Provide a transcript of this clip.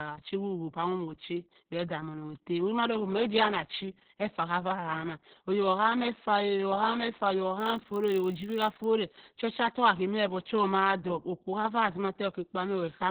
achi-wuwott cha momo chi be dammie annong etteme owuribe mandoko ede achi effa ka va ahamna ohok oham. effa-a ohok oham fott-a ohok oo ejibe kaffotta chi ocha ttouk a bhap me ma adop okwu kaffa simona tewott ka ekpenwa ma ewett aka